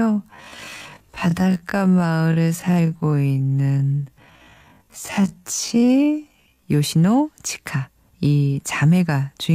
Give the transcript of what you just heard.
바닷가 마을에 살고 있는 사치, 요시노, 치카, 이 자매가